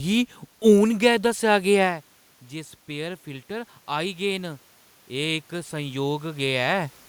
मिगी हून गै दस्सेआ गेआ ऐ जे स्पेयर फिल्टर आई गे न। एह् इक संयोग गै ऐ ।